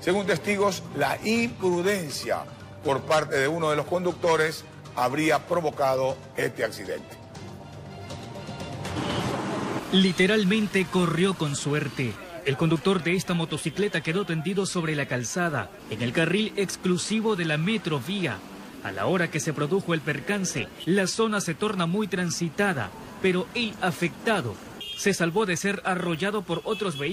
Según testigos, la imprudencia por parte de uno de los conductores habría provocado este accidente. Literalmente corrió con suerte. El conductor de esta motocicleta quedó tendido sobre la calzada, en el carril exclusivo de la metrovía. A la hora que se produjo el percance, la zona se torna muy transitada, pero el afectado se salvó de ser arrollado por otros